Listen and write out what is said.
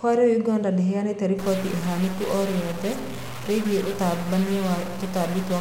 Kwa riu Uganda ndihianite riboti ihaniko o riothe riu ũtambania wa tatambi twa